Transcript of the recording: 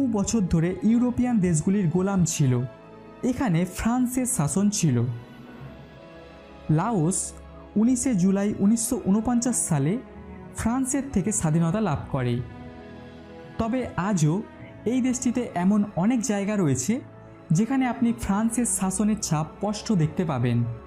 বছর ধরে ইউরোপিয়ান দেশগুলির গোলাম ছিল এখানে ফ্রান্সের শাসন ছিল লাওস উনিশে জুলাই উনিশশো সালে ফ্রান্সের থেকে স্বাধীনতা লাভ করে তবে আজও এই দেশটিতে এমন অনেক জায়গা রয়েছে যেখানে আপনি ফ্রান্সের শাসনের ছাপ স্পষ্ট দেখতে পাবেন